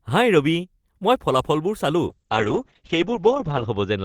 হাই ৰবি, মই ফলাফলবোৰ চালোঁ আৰু সেইবোৰ বৰ ভাল হ’ব যেন